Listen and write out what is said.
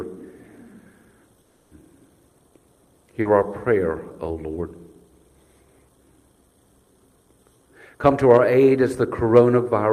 Hear our prayer, O oh Lord. Come to our aid as the coronavirus